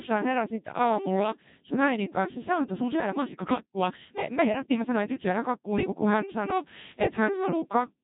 sä heräsit aamulla sun äidin kanssa, se antoi sun syödä mansikkakakki kakkua. Me, me herättiin, mä sanoin, että nyt syödään kakkua, niin kuin, kun hän sanoi, että hän haluaa kakkua.